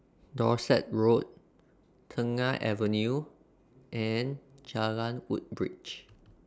Dorset Road Tengah Avenue and Jalan Woodbridge